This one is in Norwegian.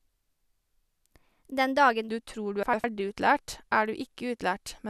Den dagen du tror du er ferdigutlært er du ikke utlært,